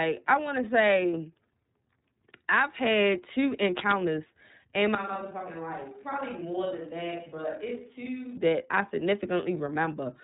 Like, I want to say, I've had two encounters in my motherfucking life. Probably more than that, but it's two that I significantly remember